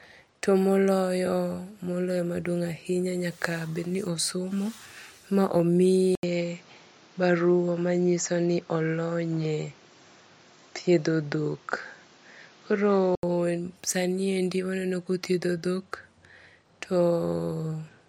To moloyo moloyo maduong' ahinya nyaka bedni osomo ma omiye barua ma nyisoni olonye thiedho dhok. Koro sani endi waneno kothiedho dhok too